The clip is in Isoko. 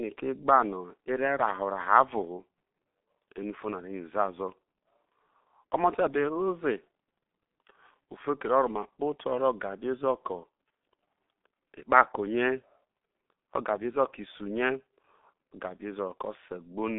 ko̱ e̱ gba no̱ e reroha erahaha ovo ere u fo no̱ a re yo uzuazo̱ o̱mo̱ te be rro ze u fo re o romakpo to̱ re o̱ gavi ezo̱ ke̱ ekpako rie o̱ gavi ezo ke̱ isu rie, gaezo ke̱ osegboni